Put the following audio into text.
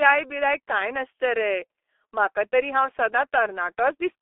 पिराय बिराय कांय नासता रे. म्हाका तरी हांव सदां तरणाटोच दिसतां.